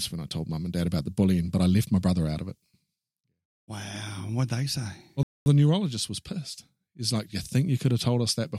when I told mum and dad about the bullying, but I left my brother out of it. Wow. What'd they say? Well, the neurologist was pissed. He's like, you think you could have told us that